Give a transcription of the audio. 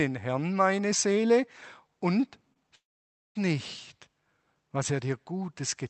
den Herrn meine Seele und nicht, was er dir Gutes